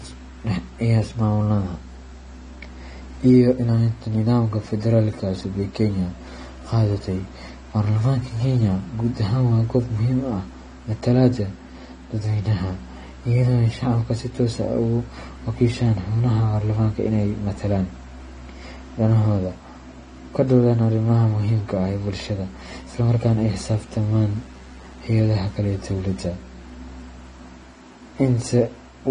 dhexe iyo ismaamullada, iyo ilaalinta nidaamka Federaalka cusub ee Kenya qaadatay. Baarlamaanka Kenya guud ahaan waa goob muhiim u ah matalaadda dadweynaha, iyadoo ay shacabka si toos ah ugu wakiishaan xubnaha baarlamaanka inay metelaan danahooda, ka doodaan arrimaha muhiimka u ah bulshada, islamarkaana la xisaabtamaan hay’adaha kale ee dowladda inta